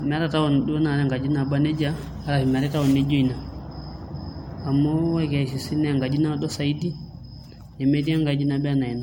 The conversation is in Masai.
taon naa enkaji naijo ina nemeetae enkaji naijo ina .Amu ore KIcC naa enkaji naado saidi nemetii enkaji naijo ina.